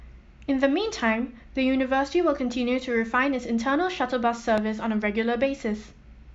in the meantime the university will continue to refine its internal shuttle bus service on a regular basis